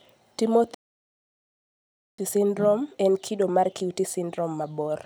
Timothy sindrom en kido mar QT sindrom mabor